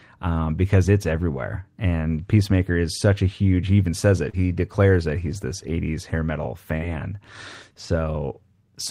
um, because it's everywhere. And Peacemaker is such a huge, he even says it, he declares that he's this 80s hair metal fan. So, so